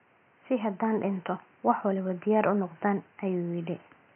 "Si haddii aan dhinto, wax walba diyaar u noqon doonaan," ayuu yidhi.